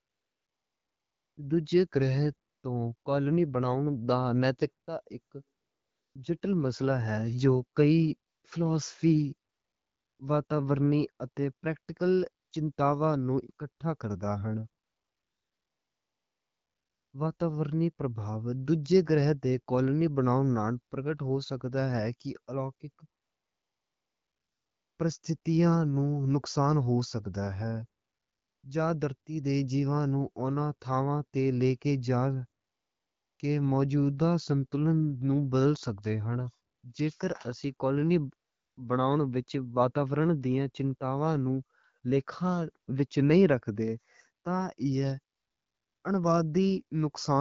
دوجے گرہ تے کولونی بناؤن ایتھکل بحث اک مشکل مسئلہ اے۔ جو کئی قسم دیاں صورتحالاں تے پریشانیاں اکٹھیاں کر دیاں نیں۔ حالاتاں دا اثر دوجے گرہ تے کولونی بناؤناں نال ترقی ہو سکدی اے۔ تے گلوبل حالات نوں نقصان ہو سکدا اے۔ جا زمین دے جیو نوں اوہناں تھاواں تے لے جا کے موجودہ توازن نوں توڑ سکدے نیں۔ جے تر اسی کولونی بناون وچ ماحول دیاں چنتاواں نوں لیکھ وچ نئیں رکھدے، تاں ایہہ اکولوجیکل نقصان